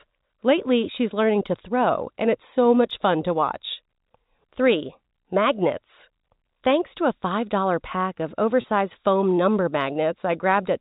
Lately, she's learning to throw, and it's so much fun to watch. 3. Magnets. Thanks to a $5 pack of oversized foam number magnets I grabbed at